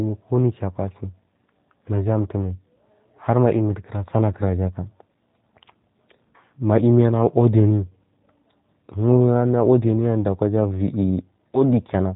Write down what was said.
imi ku nur higa batu naja atu mai har ma imiri kora sanaku raj a kan ma imi ana wodi anayi un ana wodi wunuyi ina a akujaviya yi wodi kenanan